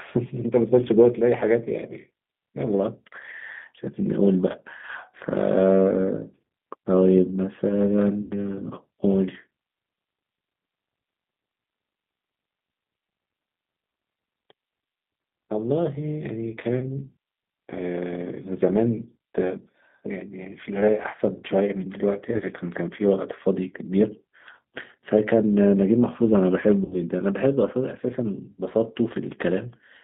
انت بتخش جوه تلاقي حاجات يعني يلا مش عايزين نقول بقى ف طيب مثلا قول والله يعني كان آه، زمان كنت يعني في القراية أحسن شوية من دلوقتي عشان كان كان في وقت فاضي كبير فكان نجيب محفوظ أنا بحبه جدا أنا بحب أصلا أساسا بساطته في الكلام